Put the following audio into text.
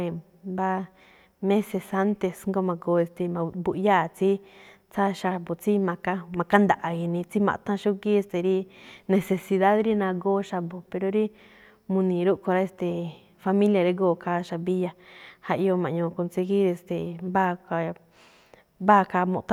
ne̱ mbá meses antes, jngó ma̱goo, e̱ste̱e̱, ma- mbuꞌyáa̱ tsí, tsáa xa̱bo̱ tsí ma̱ka̱-ma̱kánda̱ꞌa̱, tsí maꞌthán xúgíí, e̱ste̱e̱, rí necesidad rí nagóó xa̱bo̱, pero rí muni̱i̱ rúꞌkhue̱n rá, e̱ste̱e̱, familia régo̱o̱ khaa xa̱biya̱, jaꞌyoo ma̱ꞌñuu conseguir, e̱ste̱e̱, mbáa khaa- mbáa khaa mu̱ꞌthánlóꞌ